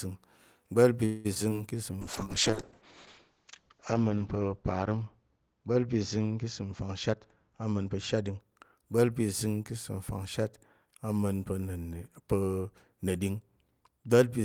zəng, igba̱l pi zəng ki isəm fangshat ama̱n pa̱ parəm, igba̱l pi zəng ki isəm fangshat ama̱n pa̱ shatɗing, igba̱l pi zəng ki isəm fangshat ama̱n pa̱ na̱nne pa̱ neɗing, igba̱l pi